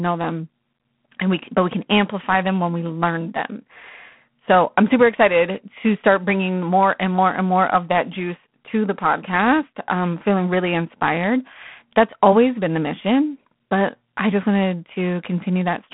them and we but we can amplify them when we learn them. So I'm super excited to start bringing more and more and more of that juice to the podcast. I'm feeling really inspired. That's always been the mission, but I just wanted to continue that